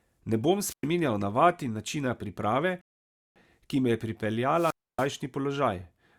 Ne bom spreminjal navad in načina priprave, ki me je pripeljala zdajšnji položaj.